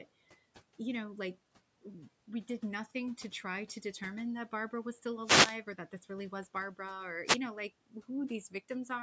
you know, like we did nothing to try to determine that Barbara was still alive or that this really was Barbara or, you know, like who these victims